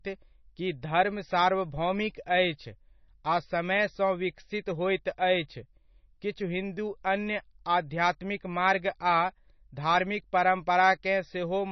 कि धर्म सार्वभौमिक अछि आ समय सँ विकसित होइत अछि, किछु हिन्दु अन्य आध्यात्मिक मार्ग आ धार्मिक परम्पराकेँ सेहो